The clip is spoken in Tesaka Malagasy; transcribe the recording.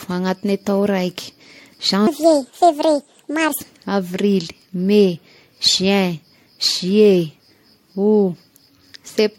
anatigny tao raiky: janvier, février, mars, avrily, mey, juin, juillet, août,